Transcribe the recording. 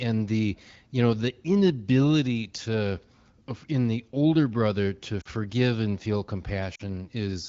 and the you know the inability to in the older brother to forgive and feel compassion is